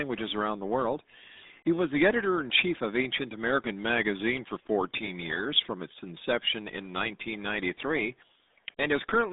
languages around the world. He was the editor in chief of Ancient American Magazine for 14 years from its inception in 1993 and is currently